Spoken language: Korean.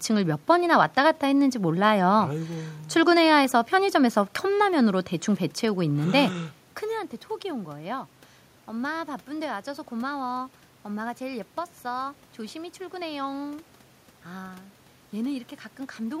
2층을 몇 번이나 왔다 갔다 했는지 몰라요. 아이고. 출근해야 해서 편의점에서 컵라면으로 대충 배채우고 있는데 큰애한테 톡이 온 거예요. 엄마 바쁜데 와줘서 고마워. 엄마가 제일 예뻤어. 조심히 출근해용. 아, 얘는 이렇게 가끔 감동을